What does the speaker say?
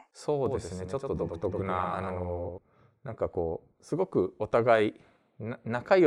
ね。そうですねちょっと独特な、うんうん、あのなんかこうすごくお互い仲良